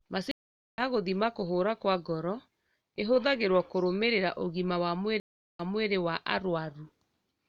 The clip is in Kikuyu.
Macini gũthima kũhũra kwa ngoro ihũthagĩrwo kũrũmĩrĩra ũgima wa mwĩrĩ wa arwaru